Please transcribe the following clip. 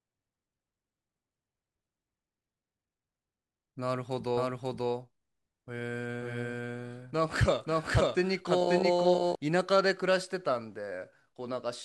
なるほど。へえ。なんか、勝手にこう、田舎で暮らしてたんで、こうなんか